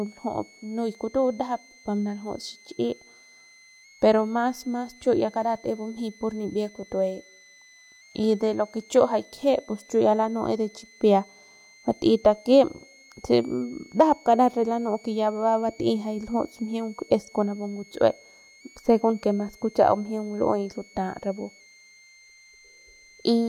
lju'u nuy kutu ndajap pa manal juts xichi pero mas mas chu ya karat ya es bumjey pur nibie kutue y de lo que chu jay kje'e chu ya lanu'u es de chipia bat'ey takem se ndajap kara re lanu'u va bat'ey jay ljuts mjiung es con napu ngutsu'e según que mas kutsa'au mjiung lu'uey luta rapu y